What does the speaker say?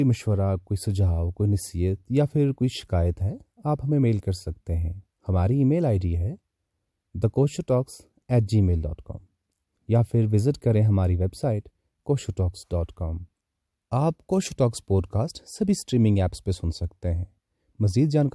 مشورہ کوئی سجھاؤ کوئی نصیحت یا پھر کوئی شکایت ہے آپ ہمیں میل کر سکتے ہیں ہماری ای میل آئی ڈی ہے the Kosho talks at gmail dot com یا پھر وزٹ کریں ہماری website Kosho talks dot com آپ کوشوٹاکس پوڈ کاسٹ سبھی اسٹریمنگ ایپس پہ سن سکتے ہیں مزید جانکاری